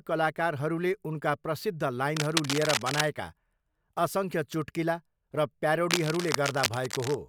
कलाकारहरूले उनका प्रसिद्ध लाइनहरू लिएर बनाएका असङ्ख्य चुट्किला र प्यारोडीहरूले गर्दा भएको हो।